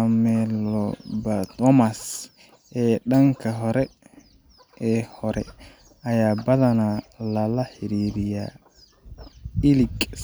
Adenoameloblastomas ee daanka hore ee hore ayaa badanaa lala xiriiriyaa ilig